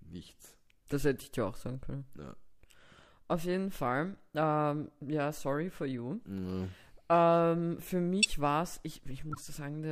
nichts. Das hätte ich dir auch sagen können. Ja. Auf jeden Fall. Ähm, ja, sorry for you. Mhm. Ähm, für mich war es, ich, ich musste sagen,